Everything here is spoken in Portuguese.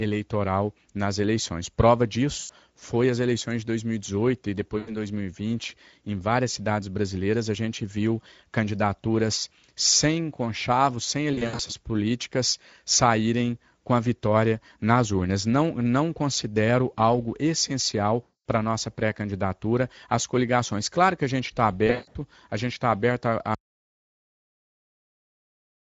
eleitoral nas eleições. Prova disso foi as eleições de 2018 e depois em 2020, em várias cidades brasileiras, a gente viu candidaturas sem conchavos, sem alianças políticas saírem com a vitória nas urnas. Não, não considero algo essencial para a nossa pré-candidatura as coligações. Claro que a gente está aberto, a gente está aberto a, a, realista